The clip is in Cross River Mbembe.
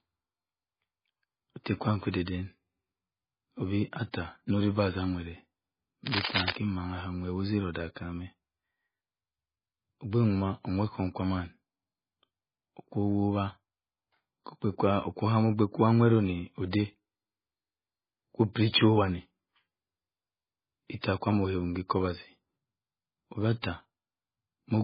otte. kwaam ikida-aden odi atta nnrowi bẹ atzan ewett-a mdi itte iko mancha enwett ozara odaak kara obyu nwa owett ọhowa kwu man okko ọhowa obghkwa nwett oda oko piri chọ wani itte kwaam ohawam ki ikowasi odi atta mo